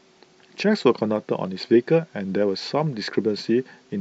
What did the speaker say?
checks were conducted on his vehicle and there were some discrepancies in